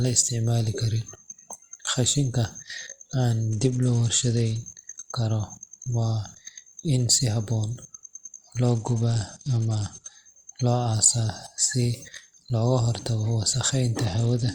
la isticmaali karin. Qashinka aan dib loo warshadayn karin waa in si habboon loo gubaa ama loo aasaa si looga hortago wasakheynta hawada